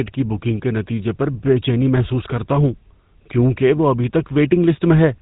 کی بکنگ کے نتیجے پر بے چینی محسوس کرتا ہوں کیونکہ وہ ابھی تک ویٹنگ لسٹ میں ہے۔